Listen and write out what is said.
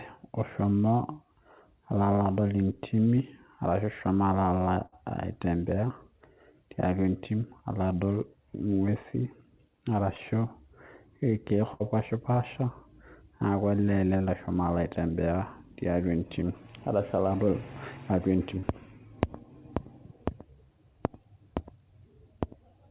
oshomo alo alaadol intimi eshomo alo aitembea itatua entim alo alaadol inguesi arashu irkeek opaashipaasha niaku olee loshomo aitembea tiatua entim netashala tiatua entim